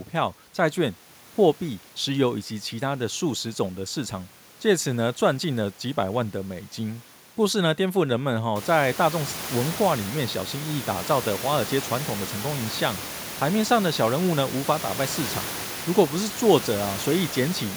票、债券、货币、石油以及其他的数十种的市场。借此呢，赚进了几百万的美金。故事呢，颠覆人们哈，在大众文化里面小心翼翼打造的华尔街传统的成功形象。台面上的小人物呢，无法打败市场。如果不是作者啊，随意捡起